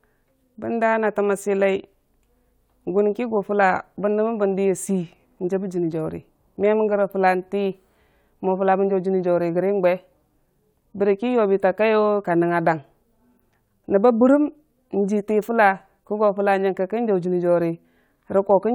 bən daa na təmma sɨlai, n gun ki gu fulla bən dəmmən bən jiya sei n'jabe jiini jauri, me mənnəng fullann'tii mo fulla mən jare jiini jauri gi n'gwe, bərki yobita kaiyu, ka nəngnga dang nəbba bərəm ji tii fulla go fulla nyəgə ki n'jau jiini jauri rə ko kəkkən